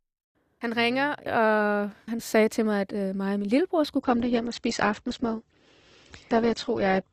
Han ringer, og han sagde til mig, at øh, mig og min lillebror skulle komme derhjem og spise aftensmad. Der vil jeg tro, jeg er et